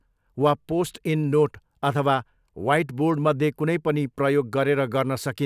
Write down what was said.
वा post it note अथवा ह्वाइटबोर्डमध्ये कुनै पनि प्रयोग गरेर गर्न